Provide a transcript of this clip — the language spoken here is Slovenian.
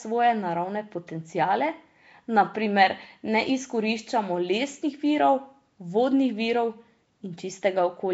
svoje naravne potenciale, na primer ne izkoriščamo lesnih virov, vodnih virov in čistega okolja.